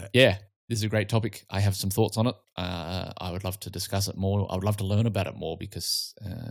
れ。Yeah, this is a great topic. I have some thoughts on it. Uh, I would love to discuss it more. I would love to learn about it more because, uh,